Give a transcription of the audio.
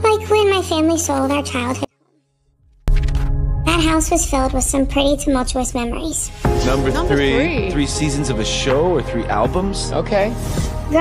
Like when my family sold our childhood That house was filled with some pretty tumultuous memories. Number, Number three seasons of a show or three albums? Okay.